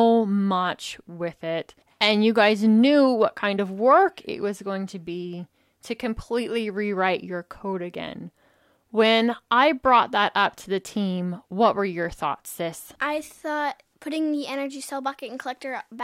much with it, and you guys knew what kind of work it was going to be to completely rewrite your code again. When I brought that up to the team, what were your thoughts, sis? I thought putting the energy cell bucket and collector